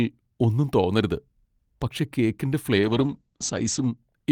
ഒന്നും തോന്നരുത്, പക്ഷേ കേക്കിന്റെ ഫ്ലേവറും സൈസും